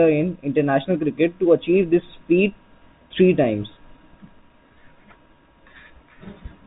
in international Cricket to achieve this feat three times.